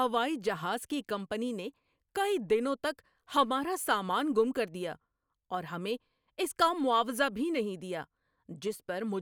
ہوائی جہاز کی کمپنی نے کئی دنوں تک ہمارا سامان گم کر دیا اور ہمیں اس کا معاوضہ بھی نہیں دیا، جس پر